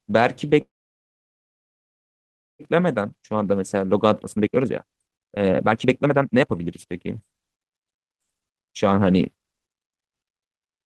belki beklemeden, şu anda mesela logo atmasını bekliyoruz ya. E, belki beklemeden ne yapabiliriz peki? Şu an hani...